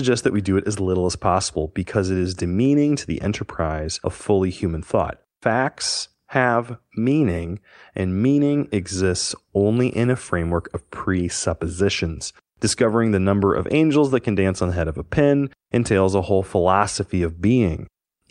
suggest that we do it as little as possible because it is demeaning to the enterprise of fully human thought. Facts have meaning, and meaning exists only in a framework of presuppositions. Discovering the number of angels that can dance on the head of a pin entails a whole philosophy of being.